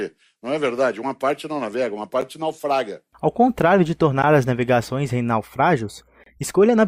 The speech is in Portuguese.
Não é verdade, uma parte não navega, uma parte naufraga. Ao contrário de tornar as navegações em naufrágios, escolha